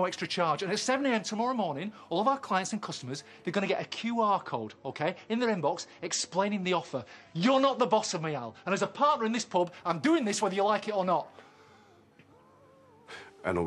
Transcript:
extra charge. And at 7 a.m. tomorrow morning, all of our clients and customers, they're going to get a QR code, OK, in their inbox explaining the offer. You're not the boss of me, Al. And as a partner in this pub, I'm doing this whether you like it or not and all